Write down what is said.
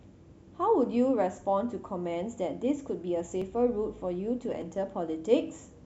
how would you respond to comments that this could be a safer route for you to enter politics